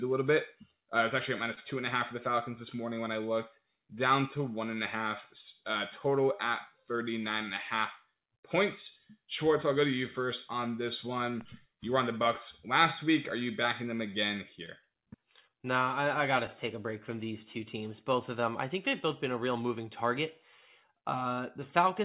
a little bit. Uh, it's actually at minus two and a half for the Falcons this morning when I looked down to one and a half uh, total at 39 and a half points. Schwartz, I'll go to you first on this one. You were on the Bucks last week. Are you backing them again here? Nah, I, I got to take a break from these two teams. Both of them, I think they've both been a real moving target. Uh, the Falcons